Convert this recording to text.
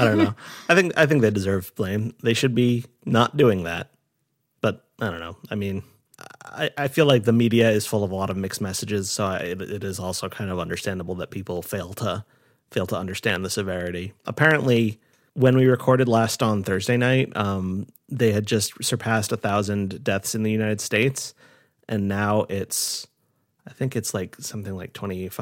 I don't know. I think I think they deserve blame. They should be not doing that. I don't know. I mean, I, I feel like the media is full of a lot of mixed messages, so I, it, it is also kind of understandable that people fail to fail to understand the severity. Apparently, when we recorded last on Thursday night, um, they had just surpassed a thousand deaths in the United States, and now it's, I think it's like something like twenty